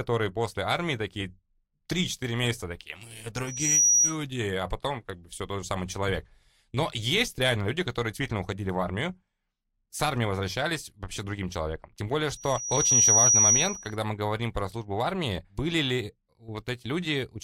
которые после армии такие 3-4 месяца такие, мы другие люди, а потом как бы все тот же самый человек. Но есть реально люди, которые действительно уходили в армию, с армии возвращались вообще другим человеком. Тем более, что очень еще важный момент, когда мы говорим про службу в армии, были ли вот эти люди